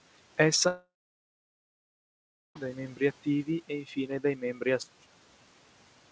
Essa dai Membri attivi e infine dai Membri associati.